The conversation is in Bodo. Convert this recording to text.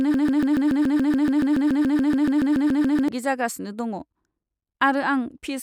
मोगि जागासिनो दङ आरो आं फिस